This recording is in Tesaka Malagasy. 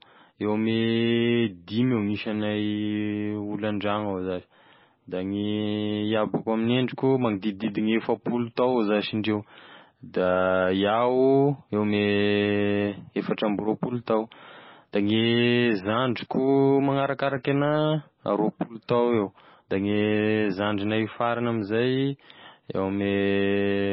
eo ame dimy eo gn'isagnay olo andragno ao zany da gne iabako amign'iendriko magnodidididigny efapolo tao eo zash indreo, da iaho eo ame efatra amby roapolo tao, da gne zandriko magnarakaraky anahy roapolo tao e da gne zandrinay farany amzay eo ame